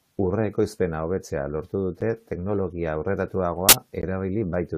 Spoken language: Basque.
urre ekoizpena hobetzea lortu dute teknologia aurreratuagoa erabili baitute.